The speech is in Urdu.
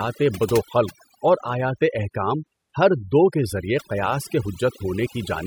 آیاتِ بدء و خلق اور آیات احکام ہر دو کے ذریعہ قیاس کے حجت ہونے کی